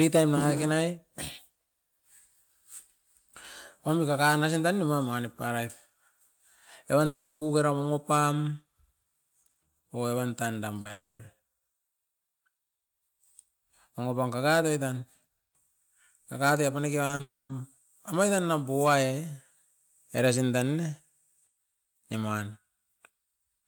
time nanga ke nai, aumi kaka amasin tan i mangi nip parait. Evan buk eram momo pam owoi wan tan dam omopong kakato oit tan kakatoi apan aki andam, amai dan a buai. Era sin tane ne, nimuan.